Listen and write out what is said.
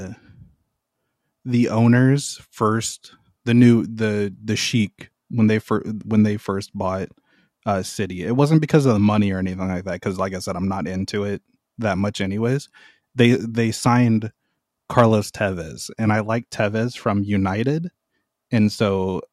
the owners first the new the the sheik when they first when they first bought uh, city it wasn't because of the money or anything like that because like i said i'm not into it that much anyways they they signed carlos tevez and i like tevez from united and so